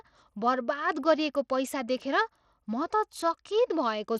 बर्बाद गरिएको पैसा देखेर म त चकित भएको